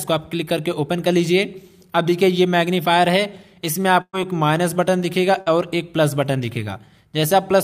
इसको आप क्लिक करके ओपन कर लीजिए अब देखिए ये मैग्नीफायर है इसमें आपको एक माइनस बटन दिखेगा और एक प्लस बटन दिखेगा जैसे आप प्लस